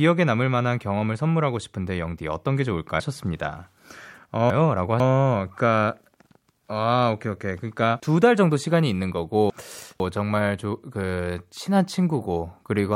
기억에 남을 만한 경험을 선물하고 싶은데 영디 어떤 게 좋을까요? 라고 하셨습니다. 어, 그러니까 아, 오케이, 오케이. 그러니까 두 달 정도 시간이 있는 거고, 정말 조, 그, 친한 친구고, 그리고